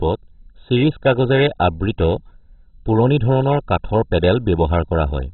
চিৰিচ-কাগজেৰে আবৃত পুৰণি ধৰণৰ কাঠৰ পেডেল ব্যৱহাৰ কৰা হয়।